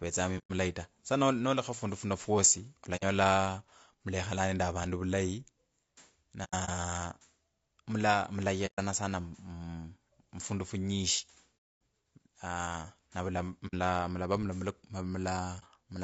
kuvetsa mwima mulayi ta sasa nol nolekha fundu funo fwosi alanyola mulekhala nende avandu vulayi na mula mulayetana sana mmm mufundu funyishi aaa na vula mula mula mula mulamlu